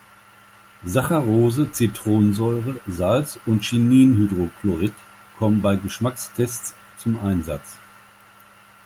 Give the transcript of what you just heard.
Saccharose, Zitronensäure, Salz und Chininhydrochlorid kommen bei Geschmackstests zum Einsatz.